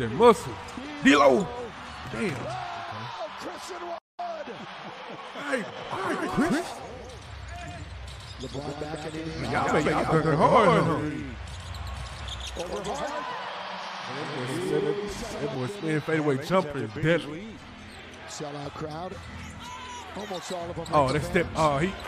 their muscle. D'Lo. Damn. Oh, Christian Wood. hey, all right, Christian. LeBron backing in. Y'all, man, y'all dunking hard, huh? Three. Over hard. That boy, Ooh, that, that boy spin fadeaway jumper is deadly. Sellout crowd. Almost all of them. Oh, that step. Oh, he.